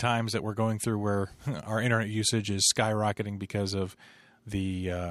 times that we're going through where our internet usage is skyrocketing because of the uh,